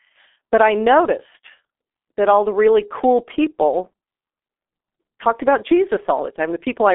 But I noticed that all the really cool people talked about Jesus all the time. The people I